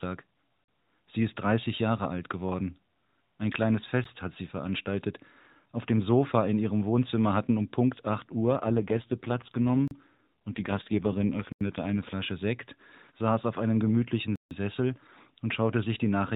Sie ist 30 Jahre alt geworden. Ein kleines Fest hat sie veranstaltet. Auf dem Sofa in ihrem Wohnzimmer hatten um Punkt 8 Uhr alle Gäste Platz genommen und die Gastgeberin öffnete eine Flasche Sekt, saß auf einem gemütlichen Sessel und schaute sich die Nachrichten